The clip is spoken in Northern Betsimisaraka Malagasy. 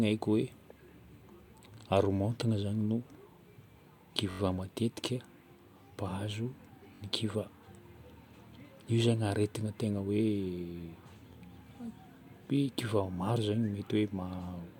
haiko hoe haromontagna zagny no kiva matetika mpahazo ny kiva. Io zagny aretigna tegna hoe maro zagny mety hoe